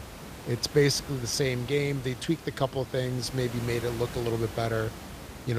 It's basically the same game. They tweaked a couple of things, maybe made it look a little bit better. You